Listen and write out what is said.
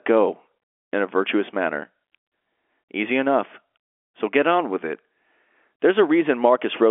go in a virtuous manner. Easy enough, so get on with it. There's a reason Marcus wrote